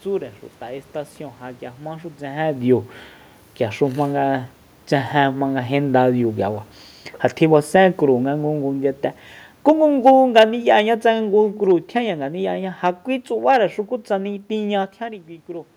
tsúre xuta estasion ja k'ia jmaxu tsejen díu k'iaxu jmanga tsejen jmanga jenda diu k'iakua ja tji basen kru nga ngungu ndiyate ku ngungu ngani'yaña tsanga ngu kru tjianña ngani'yaña ja kui tsubare xuku tsa mi tiña tjiánri kui kru